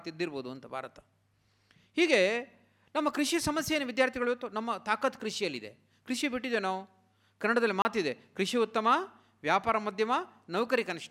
ಇದ್ದಿರ್ಬೋದು ಅಂತ ಭಾರತ ಹೀಗೆ ನಮ್ಮ ಕೃಷಿ ಏನು ವಿದ್ಯಾರ್ಥಿಗಳು ಇವತ್ತು ನಮ್ಮ ತಾಕತ್ ಕೃಷಿಯಲ್ಲಿದೆ ಕೃಷಿ ಬಿಟ್ಟಿದೆ ನಾವು ಕನ್ನಡದಲ್ಲಿ ಮಾತಿದೆ ಕೃಷಿ ಉತ್ತಮ ವ್ಯಾಪಾರ ಮಧ್ಯಮ ನೌಕರಿ ಕನಿಷ್ಠ